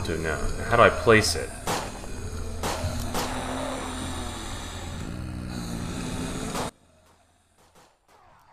to know. How do I place it?